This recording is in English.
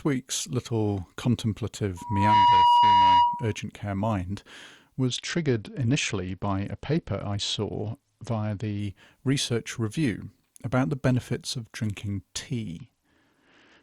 week's little contemplative meander through my urgent care mind was triggered initially by a paper I saw via the Research Review about the benefits of drinking tea.